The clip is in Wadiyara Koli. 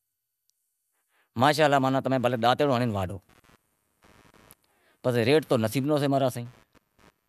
ماشا الا بھلیں تمیں ڈانترو ہنڑے واڈھو۔ پسے ریٹ تو نصیب رو سے،